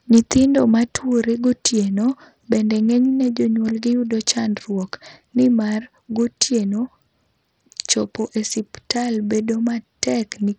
Nyithindo matuore gotieno bende ng'enyne jonyuolgi yudo chandruok nimar gotieno chopo e osiptal bedo matek